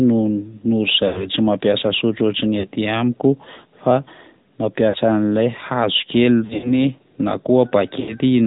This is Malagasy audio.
noho- nohon'ny zareo tsy mampiasa sotro ohatra ny aty amiko fa mampiasa an'ilay hazo kely na koa bagette